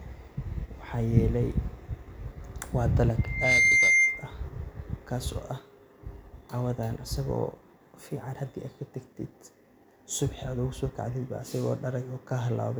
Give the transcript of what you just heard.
maxa yele wa dalag aad udacif ah, kasoo oo ah cawada asago fican hada katagtid subixi ad usokacdid asago dalay oo kahalawe,